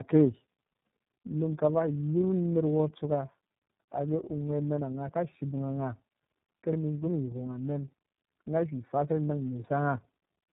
kei unum nerws tsu ka ungwe menaunga ka sipunga kar mum igũ mum hwui nga mem, nga aififasa mang mɛsanga